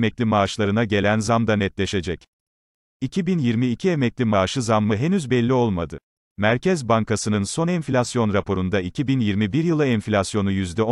emekli maaşlarına gelen zam da netleşecek. 2022 emekli maaşı zammı henüz belli olmadı. Merkez Bankası'nın son enflasyon raporunda 2021 yılı enflasyonu